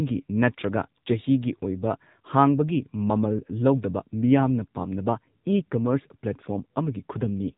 ꯅꯠ꯭ꯇꯔꯒ ꯆꯍꯤꯒꯤ ꯑꯣꯏꯕ ꯍꯥꯡꯕꯒꯤ ꯃꯃꯜ ꯂꯧꯗꯕ ꯃꯤꯌꯥꯝꯅ ꯄꯥꯝꯅꯕ ꯏ ꯀꯃꯔꯁ ꯄ꯭ꯂꯦꯠꯐꯣꯔꯝ ꯑꯃꯒꯤ ꯈꯨꯗꯝꯅꯤ꯫